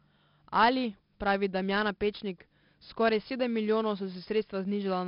Ali, pravi Damjana Pečnik, s skoraj sedem milijonov so se sredstva znižala